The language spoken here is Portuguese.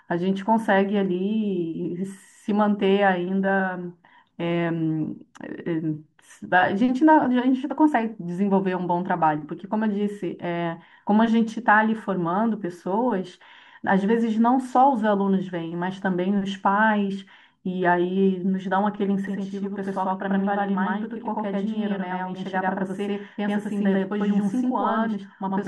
a gente consegue ali se manter ainda a gente ainda, a gente ainda consegue desenvolver um bom trabalho, porque, como eu disse, é, como a gente está ali formando pessoas, às vezes não só os alunos vêm, mas também os pais, e aí nos dão aquele incentivo pessoal que, para mim, vale mais do que qualquer dinheiro, né? Alguém chegar para você, pensa assim, depois de uns cinco anos, uma